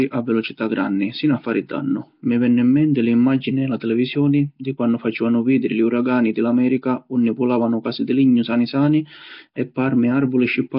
a velocità granni sinu a fari dannu. Mi vennu in menti li imagini ni la televisioni di quannu facivanu vidiri li uragani di l’America, unni vulavanu casi di lignu sani sani e parmi e arvuli scippati